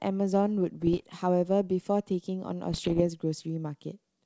Amazon would wait however before taking on Australia's grocery market